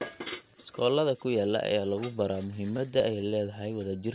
Iskoolada ku yaala ayaa lagu baraa muhiimada ay leedahay wada